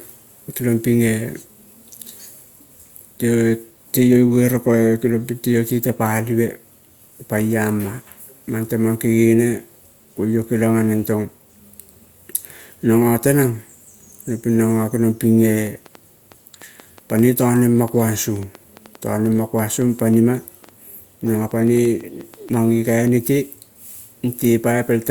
kelong ping eh te iyo ibuere ko kelong ping teio te tepalive. Pa iama mang temang kegene. Koing yo kelong aneng tong. Nango tenang peleng ping nango kenong ping eh. Panoi touema kuausong, tone ma kuasong panima nango panoi mange kainete nete pai pel